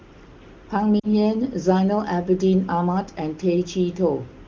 Phan Ming Yen Zainal Abidin Ahmad and Tay Chee Toh